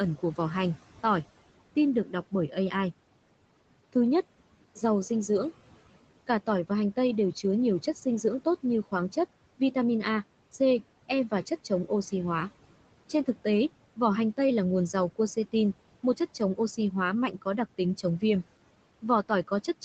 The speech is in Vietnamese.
ẩn của vỏ hành, tỏi. Tin được đọc bởi AI. Thứ nhất, giàu dinh dưỡng. Cả tỏi và hành tây đều chứa nhiều chất dinh dưỡng tốt như khoáng chất, vitamin A, C, E và chất chống oxy hóa. Trên thực tế, vỏ hành tây là nguồn giàu quercetin, một chất chống oxy hóa mạnh có đặc tính chống viêm. Vỏ tỏi có chất